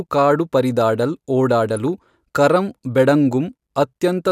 ಕಾಡು ಪರಿದಾಡಲ್ ಓಡಾಡಲು ಕರಂ ಬೆಡಂಗುಂ ಅತ್ಯಂತ